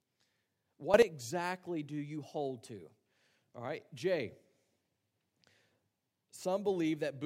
What exactly do you hold to? All right, Jay. Some believe that